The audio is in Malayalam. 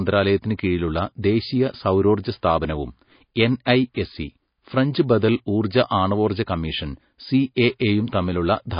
മന്ത്രാലയത്തിന് കീഴിലുള്ള ദേശീയ സൗരോർജ്ജ സ്ഥാപനവും എൻഐഎസ്ഇ, ഫ്രഞ്ച് ബദൽ ഊർജ്ജ, ആണാവോർജ്ജ കമ്മീഷൻ സിഎഎയും തമ്മിലുള്ള